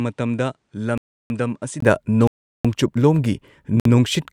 ꯃꯇꯝꯗ ꯂꯝꯗꯝ ꯑꯁꯤꯗ ꯅꯣꯡꯆꯨꯞꯂꯣꯝꯒꯤ ꯅꯨꯡꯁꯤꯠꯀ